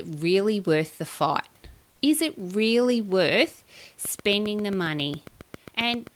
it really worth the fight? Is it really worth spending the money and